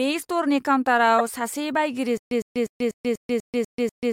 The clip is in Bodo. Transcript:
स्ट'रनि काउन्टाराव सासे बायगिरिजों नुनाया